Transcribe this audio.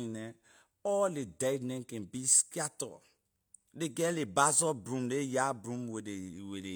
thing neh all ley dirt neh can be scatter ley get ley bassa broom ley yard broom with ley with